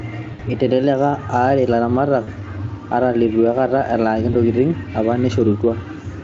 Eiteleleka alaare olaramatak ata leitu akata elaki intokitini apa naishorutwa.